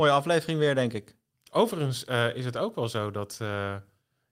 mooie aflevering weer, denk ik. Overigens eh, is het ook wel zo dat eh,